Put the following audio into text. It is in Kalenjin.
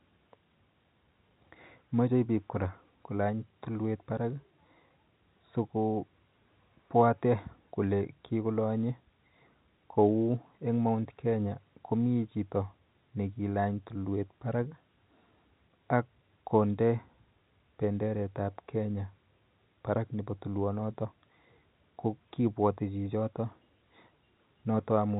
Machei piik kora kolany tulwet parak si kopwatee kole kikolanye kou eng' Mt. Kenya komi chito ne kilany tulwet parak ak konde penderet ap Kenya parak nepo tulwonotok. Ko kipwati chichitok ko notok